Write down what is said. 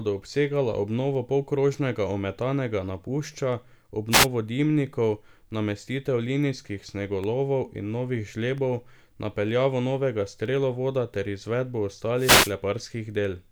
bodo obsegala obnovo polkrožnega ometanega napušča, obnovo dimnikov, namestitev linijskih snegolovov in novih žlebov, napeljavo novega strelovoda ter izvedbo ostalih kleparskih del.